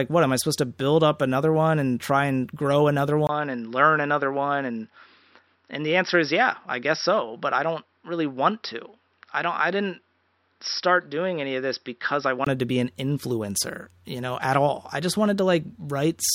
like what am i supposed to build up another one and try and grow another one and learn another one and and the answer is yeah i guess so but i don't really want to i don't i didn't start doing any of this because i wanted to be an influencer you know at all i just wanted to like write